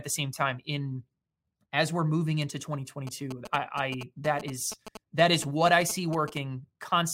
the same time, in, as we're moving into 2022, I, I that is that is what I see working constantly,